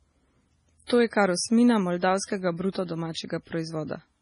To je kar osmina moldavskega bruto domačega proizvoda.